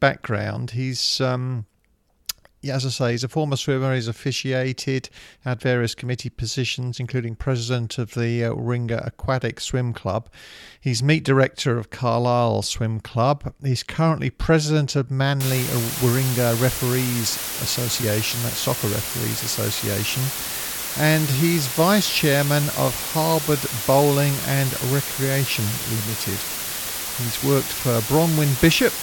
background, he's um, as I say, he's a former swimmer. He's officiated at various committee positions, including president of the uh, Ringer Aquatic Swim Club. He's meet director of Carlile Swim Club. He's currently president of Manly Warringah Referees Association, that Soccer Referees Association. And he's vice chairman of Harbord Bowling and Recreation Limited. He's worked for Bronwyn Bishop,